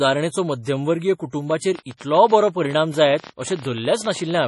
सुदारणेचो मध्यमवर्गीय कुटुंबांचेर इतलो बरो परिणाम जायत अशें धल्लेंच नाशिल्लें हांवें.